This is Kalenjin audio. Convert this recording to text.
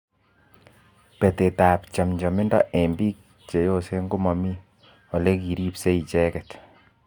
Betet ap chamchamindo eng biik cheosen ko mami ole kiripsei icheget